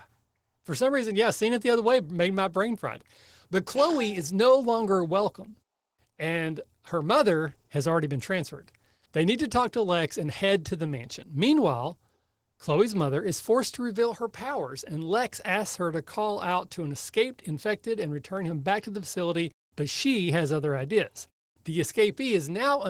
For some reason, yeah, seeing it the other way made my brain fried. But Chloe is no longer welcome, and her mother has already been transferred. They need to talk to Lex and head to the mansion. Meanwhile, Chloe's mother is forced to reveal her powers, and Lex asks her to call out to an escaped infected and return him back to the facility, but she has other ideas. The escapee is now